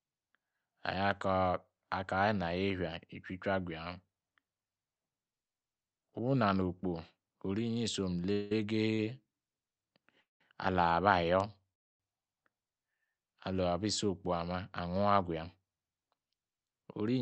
ayor kayi inayefia ijwi-jui agu yamme. Wou nano okpo orinyi isom legee alabayor alaabi so-okpo amme angung aguya. Orinyi